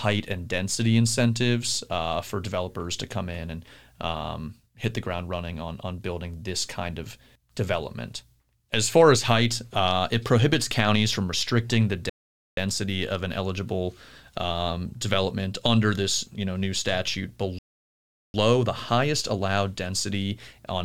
height and density incentives uh, for developers to come in and um, hit the ground running on, on building this kind of development. As far as height, uh, it prohibits counties from restricting the density of an eligible um, development under this you know new statute below the highest allowed density on